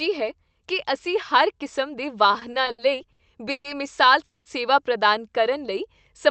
ਹੈ ਕੀ ਅਸੀਂ ਹਰ ਕਿਸਮ ਦੇ ਵਾਹਨਾਂ ਲਈ ਬੇਮਿਸਾਲ ਸੇਵਾ ਪ੍ਰਦਾਨ ਕਰਨ ਲਈ